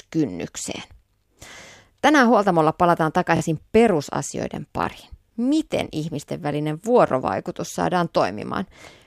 ärsytyskynnykseen. Tänään huoltamolla palataan takaisin perusasioiden pariin. Miten ihmisten välinen vuorovaikutus saadaan toimimaan?